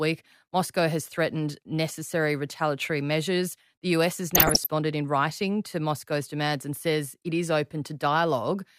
week. Moscow has threatened necessary retaliatory measures. The US has now responded in writing to Moscow's demands and says it is open to dialogue.